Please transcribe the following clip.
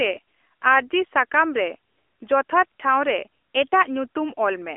ᱨᱮ, ᱟᱹᱨᱡᱤ ᱥᱟᱠᱟᱢ ᱨᱮ ᱡᱛᱷᱟᱛ ᱴᱷᱟᱶ ᱨᱮ ᱮᱴᱟᱜ ᱧᱩᱛᱩᱢ ᱚᱞᱢᱮ